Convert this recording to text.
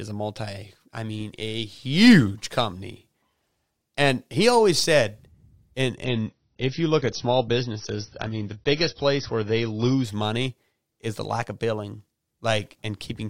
is a multi, I mean, a huge company. And he always said, and, and if you look at small businesses, I mean, the biggest place where they lose money is the lack of billing, like, and keeping